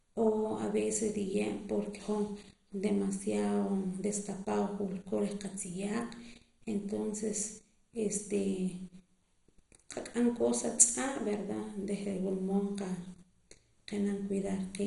o aveces nriye' porke hoj demasiado destapado hoj wulkooj reh qatziyaaq entonces este nqak'am cosa tz'aa' verda reh re' nwula mood nqab'anam cuidar